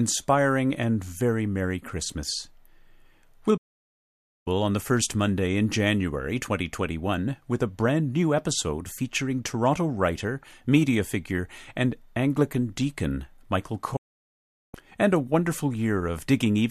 inspiring, and very Merry Christmas. We'll usual on the first Monday in January 2021 with a brand new episode featuring Toronto writer, media figure, and Anglican deacon Michael Coren, and a wonderful year of digging even